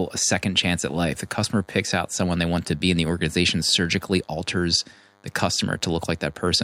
a second chance at life. The customer picks out someone they want to be, and the organization surgically alters the customer to look like that person